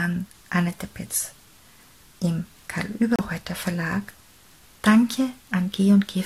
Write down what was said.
an Annette Petz im Karl Überreuter Verlag. Danke an G&G